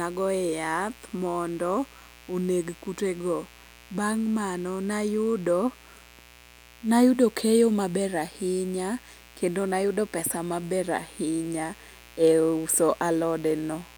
ne agoye yath mondo oneg kutego. Bang' mano, nayudo keyo maber ahinya kendo nayudo pesa maber ahinya e uso alodeno.